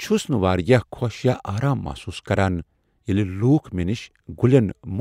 چھس نہٕ واریاہ خوش یا آرام محسوٗس کران ییٚلہ لوٗکھ مےٚ نش گلٮ۪ن